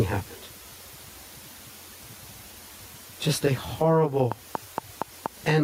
happened. Just a horrible,